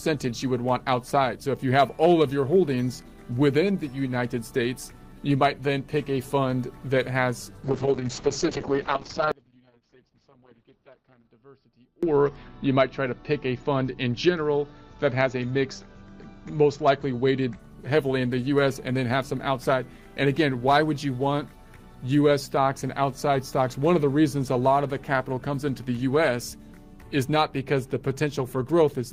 percentage you would want outside. So if you have all of your holdings within the United States, you might then pick a fund that has withholding specifically outside or you might try to pick a fund in general that has a mix most likely weighted heavily in the US and then have some outside. And again, why would you want US stocks and outside stocks? One of the reasons a lot of the capital comes into the US is not because the potential for growth is